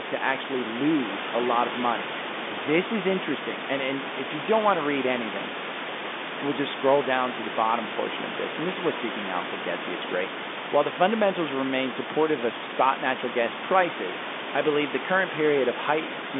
to actually lose a lot of money. This is interesting, and and if you don't want to read anything, We'll just scroll down to the bottom portion of this. And this is what Seeking Alpha gets you. It's great. While the fundamentals remain supportive of spot natural gas prices, I believe the current period of heightened,